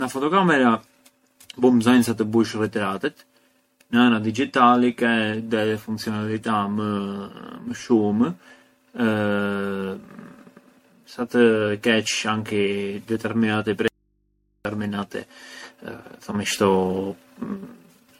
Na fotocamera bunë mbzonjë të bush ritratet, na ë na digitali ke delle funzionalità më shumë sa të kesh anki determinati determinati thomi ‘shtu